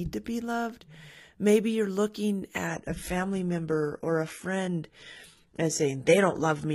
to be loved. Maybe you're looking at a family member or a friend and saying, they don't love me